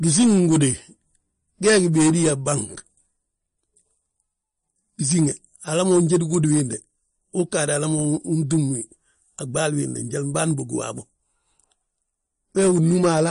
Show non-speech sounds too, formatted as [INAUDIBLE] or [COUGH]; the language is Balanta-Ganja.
Gisiŋi gudi, gee gi béedi yaa bang, gisíŋe hala unjédi gudi wiinde, uu ggaade hala ma untúmwi, a ɓaali wiinde njan bâan bógi waabo. We [NOISE] unúmi hala,